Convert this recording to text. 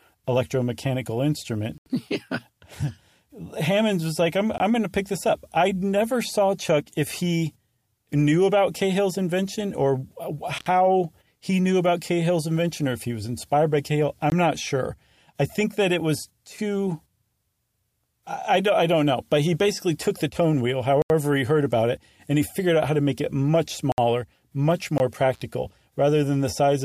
electromechanical instrument. Yeah. Hammonds was like, I'm, I'm going to pick this up. I never saw Chuck if he knew about Cahill's invention or how he knew about Cahill's invention or if he was inspired by Cahill. I'm not sure. I think that it was too. I don't, I don't know, but he basically took the tone wheel, however he heard about it, and he figured out how to make it much smaller, much more practical, rather than the size